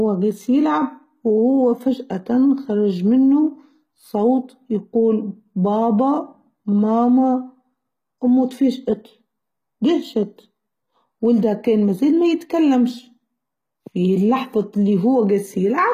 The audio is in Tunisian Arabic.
هو جيس يلعب و هو فجأتا خارج منه صوت يقول بابا ماما أمه إتفاجئت دهشت ولدها كان مازال ما يتكلمش هى اللحظه إلي هو جيس يلعب